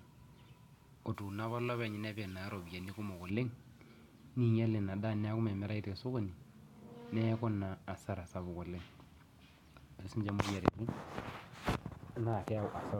otuuno apa olopeny nepik naa iropiani kumok oleng' neeinyal ina daa neaku memirayu tesokoni neaku naa asara sapuk oleng'. Ore siinche muoyaritin naakeyau hasara